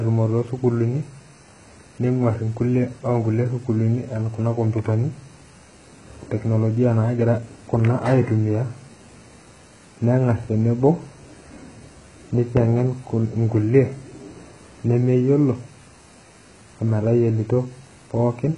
aatumo toosukuulini neng'uar inkulie oonkulie sukuulini ena kuna computerni technologia naakira kuna aitumia neng'ar tenebo neiteng'en inkulie nemeyiolo ometayilito pookin